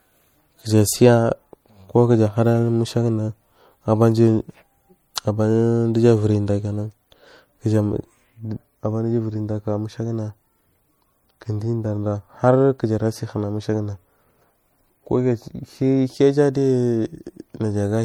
gaja a tsaya ku kuja hanna musha guda abana dija uviri da kenan kija abana ja uviri da kaka musha guda kuwo diyya darida hari gaja ara si howona musha gudiyya kuga hiyyaja, de naja aga